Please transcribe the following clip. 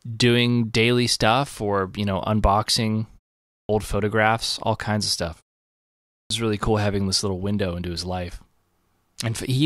doing daily stuff or you know unboxing old photographs all kinds of stuff it was really cool having this little window into his life and he